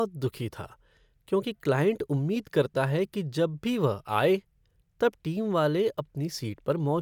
दुखी था क्योंकि क्लाइंट उम्मीद करता है कि जब भी वह आए तब टीम वाले अपनी सीट पर